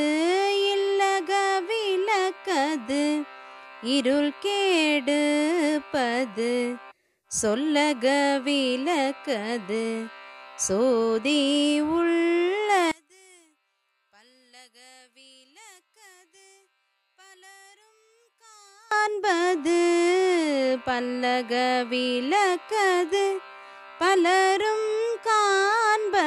இருள் கேடுப்பது சொல்லக விலக்கது சோதி உள்ளது பல்லக விலக்கது பலரும் காண்பது பல்லக விலக்கது பலரும் காண்பது